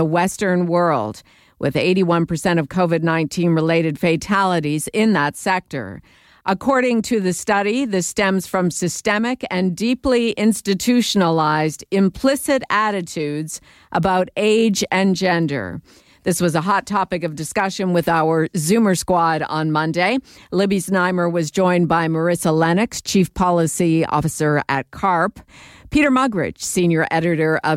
the Western world with 81% of COVID 19 related fatalities in that sector. According to the study, this stems from systemic and deeply institutionalized implicit attitudes about age and gender. This was a hot topic of discussion with our Zoomer squad on Monday. Libby Znaimer was joined by Marissa Lennox, Chief Policy Officer at CARP, Peter Muggeridge, Senior Editor of